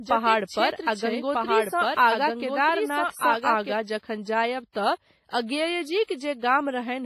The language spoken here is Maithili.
जतेक क्षेत्र छै पहाड़ पर आ गंगोत्रीसँ आगाँ केदारनाथसँ आगाँ जखन जायब तँ अज्ञेयजीक जे गाम रहनि